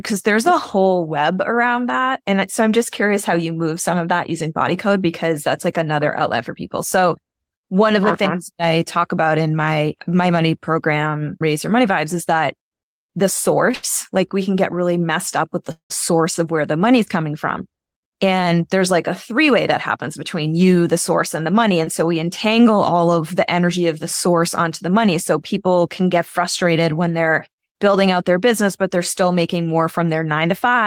because there's a whole web around that and it, so i'm just curious how you move some of that using body code because that's like another outlet for people so one of the uh-huh. things i talk about in my my money program raise your money vibes is that the source like we can get really messed up with the source of where the money's coming from and there's like a three way that happens between you, the source, and the money. And so we entangle all of the energy of the source onto the money. So people can get frustrated when they're building out their business, but they're still making more from their nine to